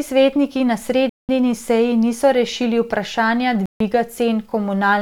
svetniki na sredini seji niso rešili vprašanja dviga cen komunalnih